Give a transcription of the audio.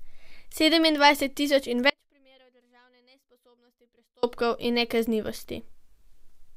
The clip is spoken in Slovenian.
Sedemindvajset tisoč in prestopkov in nekaznivosti.